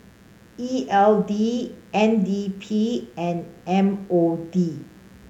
E L D N D P and M O D